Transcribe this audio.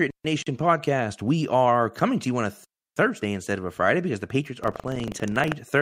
Nation podcast, we are coming to you on a Thursday instead of a Friday because the Patriots are playing tonight, Thursday